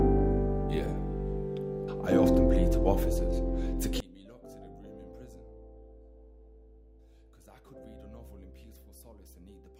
Yeah, I often plead to officers to keep me locked in a I could read a novel in peaceful solace and eat the